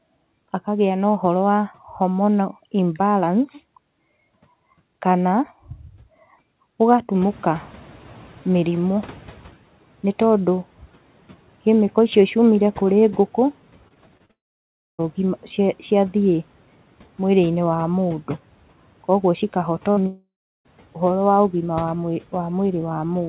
akagĩa na ũhoro wa hormonal imbalance kana, gũgatumũka mĩrimũ, nĩ tondũ chemical icio ciumire kũrĩ ngũkũ ciathiĩ mwĩrĩ-inĩ wa mũndũ kogwo cikahotomia ũhoro wa ũgima wa mwĩrĩ wa